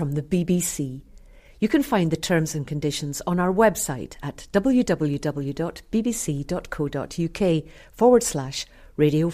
from the BBC. You can find the terms and conditions on our website at www.bbc.co.uk forward slash radio